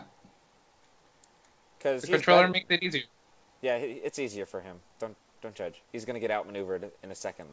Because the controller makes it easier. Yeah, it's easier for him. Don't don't judge. He's gonna get outmaneuvered in a second,